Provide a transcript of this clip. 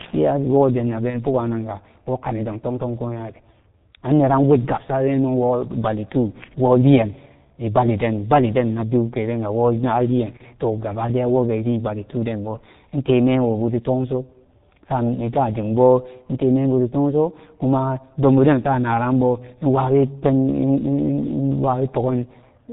gaskiya woden nabenni póóganga wokanidan tong tong ko kyari anneran wodgabsa inwo bali two woliyan balidan balidenna biyukega woliyan woliyanga gaba daya wobeli bali two denbo intemewoburi tumso sananga dimbo membu tumtumso danbuden kanaranbo iwawipen inwawi